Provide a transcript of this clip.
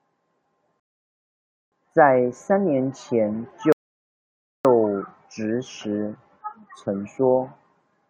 在三年前就職時曾說